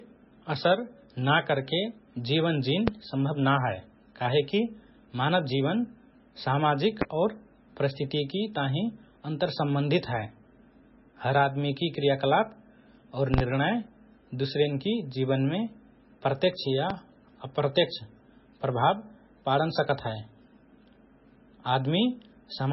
असर ना करके जीवन जीन सम्भव ना हए काहेकी मानव जीवन सामाजिक और परिस्थितिकी ताहिँ अन्तरसम्बन्धित हए । हर आदमिकि क्रियाकलाप और निर्णय दुसरेन्की जीवनमे प्रत्यक्ष या अप्रत्यक्ष प्रभाव पाडन सकत हए । आदमी